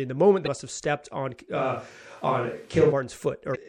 in the moment must have stepped on uh, on Caleb Martin's foot or